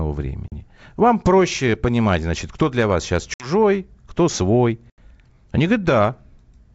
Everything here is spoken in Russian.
времени. Вам проще понимать, значит, кто для вас сейчас чужой, кто свой. Они говорят, да.